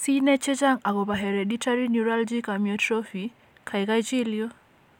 Sinai chechang agobo hereditary neuralgic amyotrophy, gaigai chil yu